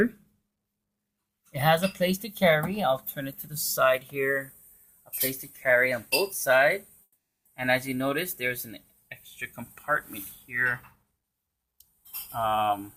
It has a place to carry. I'll turn it to the side here. A place to carry on both sides. And as you notice, there's an extra compartment here. Um,